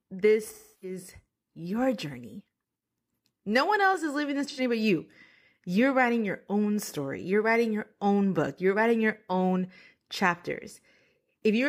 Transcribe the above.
This is your journey. No one else is living this journey but you. You're writing your own story. You're writing your own book. You're writing your own chapters. If you're